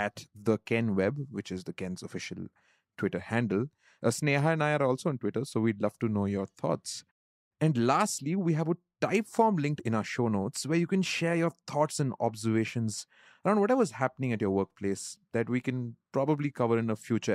at the Ken Web, which is the Ken's official Twitter handle. Uh, Sneha and I are also on Twitter, so we'd love to know your thoughts. And lastly, we have a type form linked in our show notes where you can share your thoughts and observations around whatever's happening at your workplace that we can probably cover in a future